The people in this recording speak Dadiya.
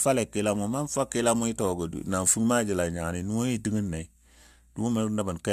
fale kilamɔ, nan fa kilamɔi to gə namfəng maa jəl a nyani nuwoni dəngle. Dʊʊmɔ gə nə bən